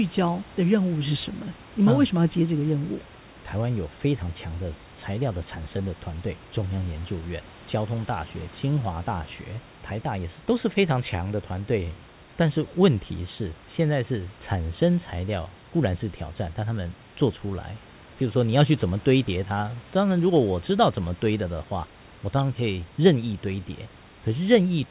焦的任务是什么？你们为什么要接这个任务？台湾有非常强的材料的产生的团队，中央研究院、交通大学、清华大学、台大也是都是非常强的团队。但是问题是，现在是产生材料固然是挑战，但他们做出来，比如说你要去怎么堆叠它。当然，如果我知道怎么堆的的话，我当然可以任意堆叠。可是任意